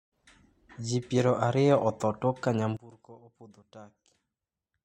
Ji piero ariyo otho tok ka nyamburko opodho turkey